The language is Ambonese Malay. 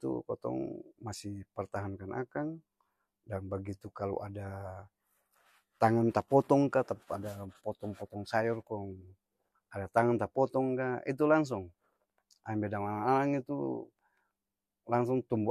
itu kotong masi pertahankan akang, dan bagitu kalu ada tangang tapotong kaa tap ada potong-potong sayor kong ada tangang tapotong kaa itu langsong, ambe daong alang-alang itu langsung tumbu